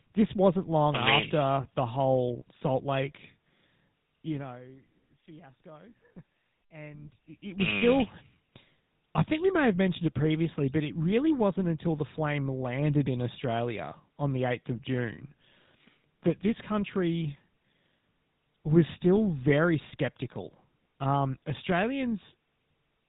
this wasn't long I mean, after the whole Salt Lake, you know, fiasco. and it was mm. still I think we may have mentioned it previously, but it really wasn't until the flame landed in Australia on the 8th of June that this country was still very skeptical. Um, Australians,